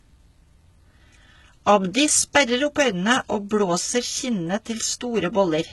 Abdi sperrer opp øynene og blåser kinnene til store boller.